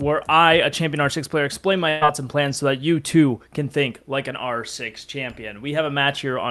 where I, a champion R6 player, explain my thoughts and plans so that you too can think like an R6 champion. We have a match here on